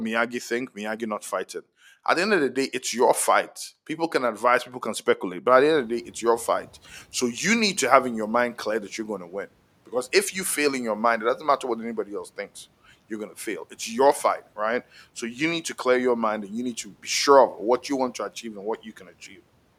Miyagi think, Miyagi not fighting. At the end of the day, it's your fight. People can advise, people can speculate, but at the end of the day, it's your fight. So you need to have in your mind clear that you're going to win. Because if you fail in your mind, it doesn't matter what anybody else thinks, you're going to fail. It's your fight, right? So you need to clear your mind and you need to be sure of what you want to achieve and what you can achieve.